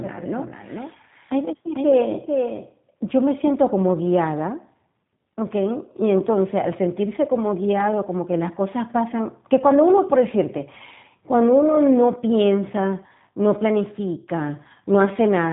personal, ¿no? Hay veces que yo me siento como guiada Ok, y entonces al sentirse como guiado, como que las cosas pasan, que cuando uno, por decirte, cuando uno no piensa, no planifica, no hace nada,